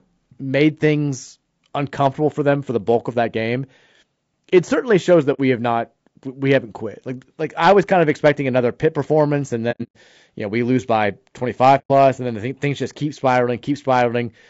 made things uncomfortable for them for the bulk of that game, it certainly shows that we have not we haven't quit. Like like I was kind of expecting another pit performance, and then you know we lose by 25 plus, and then the th- things just keep spiraling, keep spiraling.